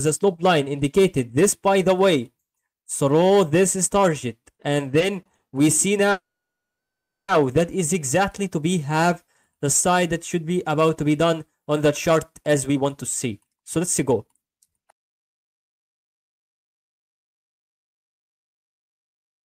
a slope line indicated this by the way. Throw this is target and then we see now that is exactly to be have the side that should be about to be done on the chart as we want to see so let's go